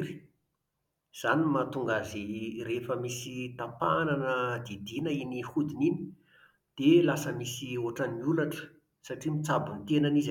Izany no mahatonga azy rehefa misy tapahana na didiana iny hodiny iny dia lasa misy hotran'ny olatra satria mitsabo ny tenany izy